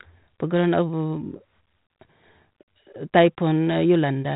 På grunn av taifun julen